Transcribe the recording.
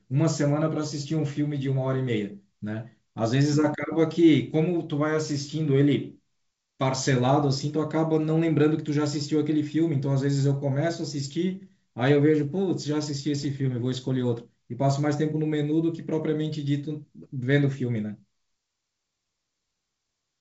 uma semana para assistir um filme de uma hora e meia, né? Às vezes acaba que, como tu vai assistindo ele parcelado assim, tu acaba não lembrando que tu já assistiu aquele filme. Então, às vezes eu começo a assistir, aí eu vejo, putz, já assisti esse filme, vou escolher outro. E passo mais tempo no menu do que propriamente dito vendo o filme, né?